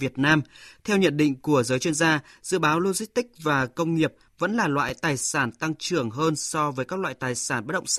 Việt Nam. Theo nhận định của giới chuyên gia, dự báo logistics và công nghiệp vẫn là loại tài sản tăng trưởng hơn so với các loại tài sản bất động sản